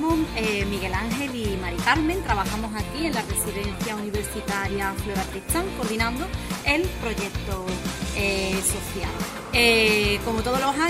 eh, Miguel Ángel y Mari Carmen. Trabajamos aquí en la residencia universitaria Flor coordinando el proyecto eh, social. como todos los